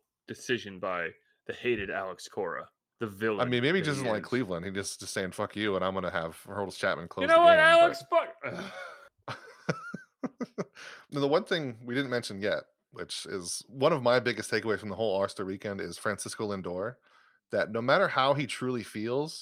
decision by the hated Alex Cora the villain. I mean, maybe he doesn't like Cleveland. He just just saying "fuck you," and I'm gonna have Aroldis Chapman close. You know what, game, Alex? But... now, the one thing we didn't mention yet, which is one of my biggest takeaways from the whole All Star weekend, is Francisco Lindor. That no matter how he truly feels,